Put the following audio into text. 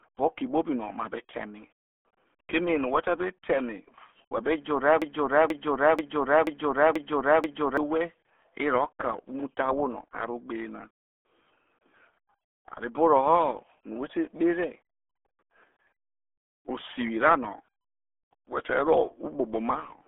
oke-kpobi no ma be ta eme, keme no whe te be ta eme whe be je o orewho owhe roke umutho ahwo no a rro ogbe yena, a re bo roho whe te kpoho ere osiwi ra no whete rro okpokpo ma